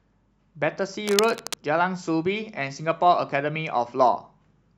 Battersea Road Jalan Soo Bee and Singapore Academy of Law